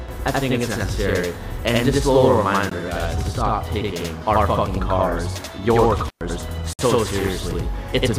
I think it's necessary. And just a little reminder, guys, to stop taking our fucking cars, your cars, so seriously. It's a